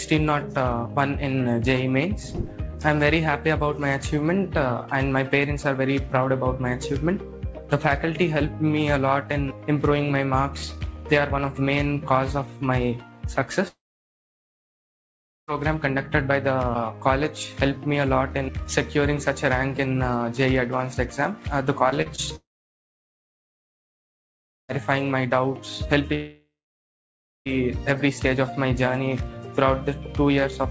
16 uh, 1 in uh, JEE Mains. I'm very happy about my achievement uh, and my parents are very proud about my achievement. The faculty helped me a lot in improving my marks. They are one of the main cause of my success. program conducted by the college helped me a lot in securing such a rank in uh, JEE Advanced exam. Uh, the college clarifying my doubts, helping every every stage of my journey throughout the two years of